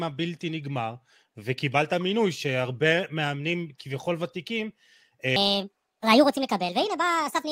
הבלתי נגמר, וקיבלת מינוי שהרבה מאמנים כביכול ותיקים אה, היו רוצים לקבל, והנה בא אסף